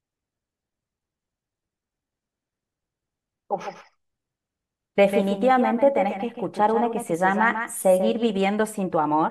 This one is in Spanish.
uf, definitivamente tenés que escuchar una que se llama Seguir viviendo sin tu amor